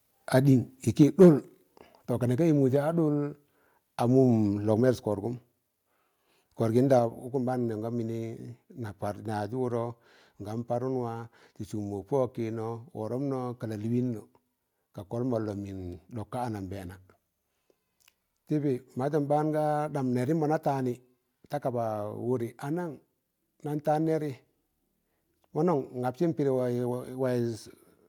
a ɗịn, ịkị ɗụl tọ ka nẹ ka mụ jẹ ɗụl a mụm lọk mẹs kọrgụm, kọrgịn nda ụkụm ɓaan n nẹg ka mịnị na parị na yajị wụdọn ga parụm wa tị sụm wọkpo wọkịnọ, ka wọrapnọ, ka lalịịnnọ, ka kọl molnum, mịn ɗik ka anambẹẹna. Tịbị mazọm ɓaan gaa ɗam nẹrịm mọ na taanị ta kaba wụrị a nan? nan taan nẹrị mọnọn n apsịn pịrị wayịz